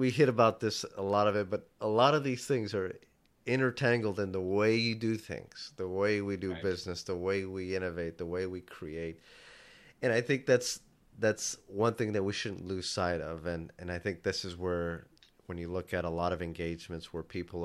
hit about this a lot of it, but a lot of these things are intertangled in the way you do things, the way we do right. business, the way we innovate, the way we create. And I think that's that's one thing that we shouldn't lose sight of. And and I think this is where when you look at a lot of engagements where people